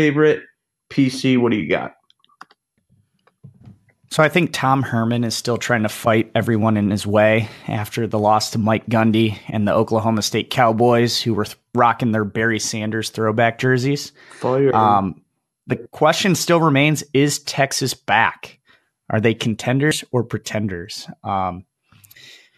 favorite. PC, what do you got? So I think Tom Herman is still trying to fight everyone in his way after the loss to Mike Gundy and the Oklahoma State Cowboys, who were th- rocking their Barry Sanders throwback jerseys. Fire. Um, the question still remains: Is Texas back? Are they contenders or pretenders? Um,